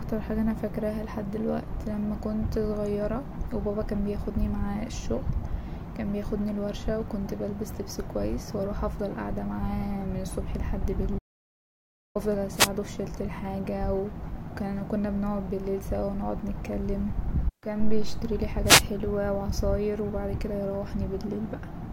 أكتر حاجة أنا فاكراها لحد دلوقت لما كنت صغيرة وبابا كان بياخدني معاه الشغل كان بياخدني الورشة وكنت بلبس لبس كويس واروح أفضل قاعدة معاه من الصبح لحد بالليل وأفضل اساعده في شيلة الحاجه وك- كنا بنقعد بالليل سوا ونقعد نتكلم وكان بيشتريلي حاجات حلوة وعصاير وبعد كده يروحني بالليل بقى.